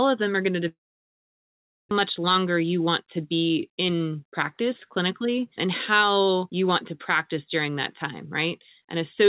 of them are going to much longer you want to be in practice clinically and how you want to practice during that time, right? an